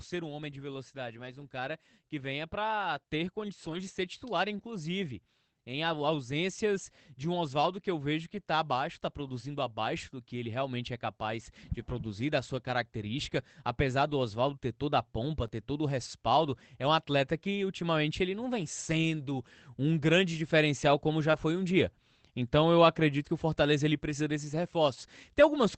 ser um homem de velocidade, mas um cara que venha para ter condições de ser titular, inclusive em ausências de um Oswaldo que eu vejo que está abaixo, está produzindo abaixo do que ele realmente é capaz de produzir, da sua característica, apesar do Oswaldo ter toda a pompa, ter todo o respaldo, é um atleta que ultimamente ele não vem sendo um grande diferencial como já foi um dia. Então eu acredito que o Fortaleza ele precisa desses reforços. Tem algumas